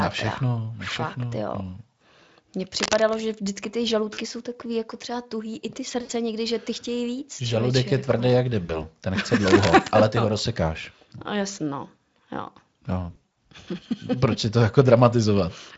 Na všechno. Na všechno. Fakt, jo. No. Mně připadalo, že vždycky ty žaludky jsou takový jako třeba tuhý, i ty srdce někdy, že ty chtějí víc. Žaludek člověče, je jako- tvrdý, jak debil. Ten chce dlouho, ale ty no. ho rozsekáš. A jasno. No. Jo. jo. Proč si to jako dramatizovat?